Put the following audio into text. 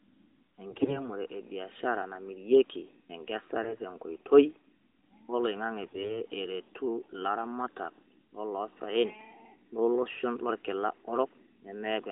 Enkiremore e biashara namiriaki enkesare tenkoitoi oloingang'e pee eretu laramatak loloosaen looloshon lolkila orok nemeeku